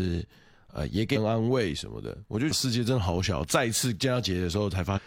是呃也给跟安慰什么的。我就世界真的好小。再一次见到姐的时候，才发